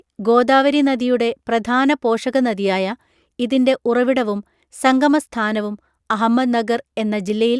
ഗോദാവരി നദിയുടെ പ്രധാന പോഷകനദിയായ ഇതിൻ്റെ ഉറവിടവും സംഗമസ്ഥാനവും അഹമ്മദ് നഗർ എന്ന ജില്ലയിൽ